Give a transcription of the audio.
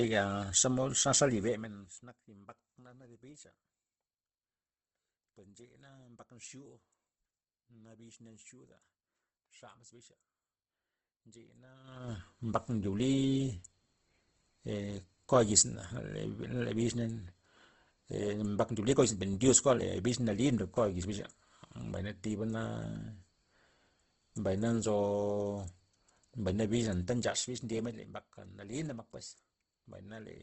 Nche'ya xomod, xaxa' libemen ze nak thi mbak na ni thi bixa', per nchena' mbak nxu'u, na bix na nxu'uda, xa mbes bix, nche'ana mbak ndyobli ee ko'a yisna le- le bix mbak ndyobli ko'a yisna per ndyus ko'a le bix nali ndob ko' yis bix'a, mbay na thibana, mbay na nzo mbay na bixa' anta nchax bix ndye'ma le mbaka nali nda mbak pues, mbay na le